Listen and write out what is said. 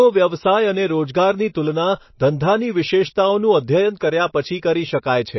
વ્યવસાય અને રોજગારની તુલના ધંધાની વિશેષતાઓનું અધ્યયન કર્યા પછી કરી શકાય